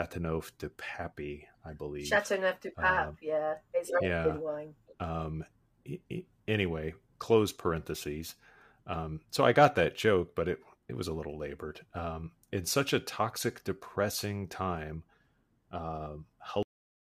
Chateauneuf de Pappy, I believe. Chateauneuf du uh, Pape, Pappy, yeah, it's a yeah. good wine. Um, anyway, close parentheses. Um, so I got that joke, but it it was a little labored. Um, in such a toxic, depressing time, uh, hello